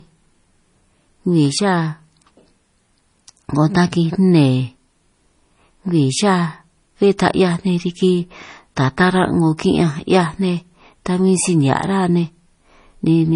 ngwii xa 'ngo ta'kinj nnee, ngwii xa bé ta' 'hiaj nej riki ta taran' 'ngo ki'ñanj 'hiaj nej, ta bin si nihia' rá nej ni ni